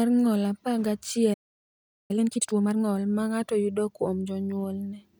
ng’ol 11 en kit tuwo mar ng’ol ma ng’ato yudo kuom jonyuolne.